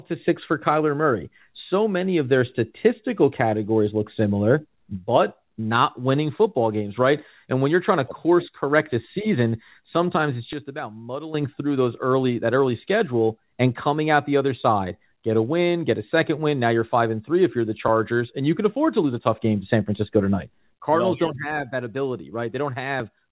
to six for Kyler Murray. So many of their statistical categories look similar, but not winning football games, right? And when you're trying to course correct a season, sometimes it's just about muddling through those early that early schedule and coming out the other side. Get a win, get a second win. Now you're five and three if you're the Chargers, and you can afford to lose a tough game to San Francisco tonight. Cardinals don't have that ability, right? They don't have the